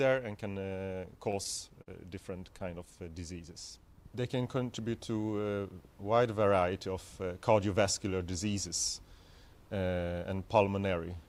there and can uh, cause uh, different kind of uh, diseases they can contribute to a wide variety of uh, cardiovascular diseases uh, and pulmonary